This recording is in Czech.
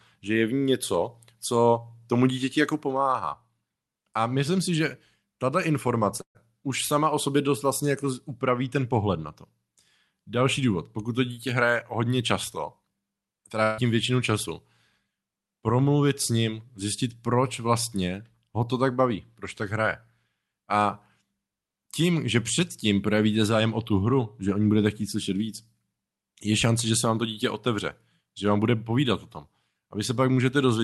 že je v ní něco, co tomu dítěti jako pomáhá. A myslím si, že tato informace už sama o sobě dost vlastně jako upraví ten pohled na to. Další důvod, pokud to dítě hraje hodně často, tráví tím většinu času, promluvit s ním, zjistit, proč vlastně ho to tak baví, proč tak hraje. A tím, že předtím projevíte zájem o tu hru, že o ní budete chtít slyšet víc, je šance, že se vám to dítě otevře, že vám bude povídat o tom. A vy se pak můžete dozvědět